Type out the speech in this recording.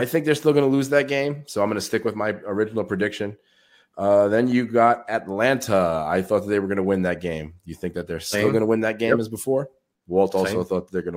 think they're still going to lose that game, so I'm going to stick with my original prediction. Uh, then you got Atlanta. I thought that they were going to win that game. You think that they're still going to win that game yep. as before? Walt also Same. thought they're going to